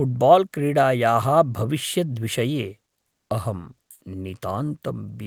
फ़ुट्बाल्क्रीडायाः भविष्यद्विषये अहं नितान्तं